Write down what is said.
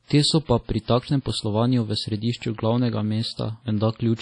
Te so pri takšnem poslovanju v središču glavnega mesta menda ključne.